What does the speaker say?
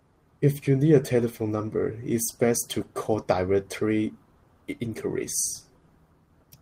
If you need a telephone number, it’s best to call directory enquiries